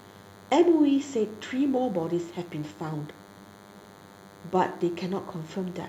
M O E said three more bodies have been found but they cannot confirm their